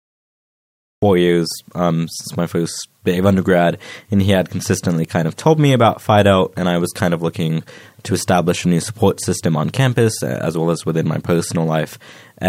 four years um, since my first day of undergrad, and he had consistently kind of told me about Phi Delt, and I was kind of looking to establish a new support system on campus uh, as well as within my personal life.